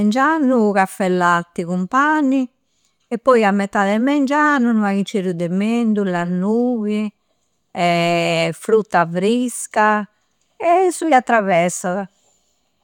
Mengiannu, caffè e latti cun pani e poi, a mettade e mengianu, unu paghiceddu de mendua, nughi e frutta frisca e su chi a travessada.